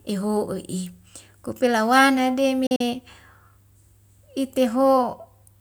eho i'i kupelawana de me iteho